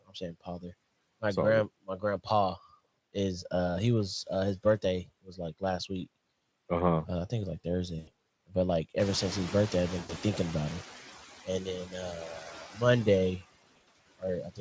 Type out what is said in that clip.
I'm saying father. My Sorry. grand, my grandpa is. Uh, he was. Uh, his birthday was like last week. Uh-huh. Uh, I think it was like Thursday. But like ever since his birthday, I've been like thinking about him. And then uh, Monday, or I think